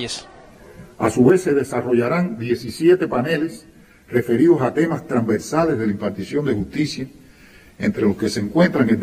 a su vez se desarrollarán 17 paneles referidos a temas transversales de la impartición de justicia, entre los que se encuentran el